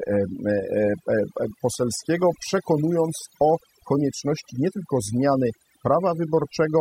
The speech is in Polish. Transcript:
e, e, e, e, poselskiego, przekonując o konieczności nie tylko zmiany prawa wyborczego,